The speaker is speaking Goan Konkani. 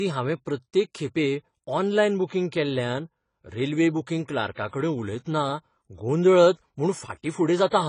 हांवें प्रत्येक खेपें ऑनलायन बूकिंग केल्ल्यान रेल्वे बूकिंग क्लार्काकडेन उलयतना गोंदळत म्हूण फाटीं फुडें जातां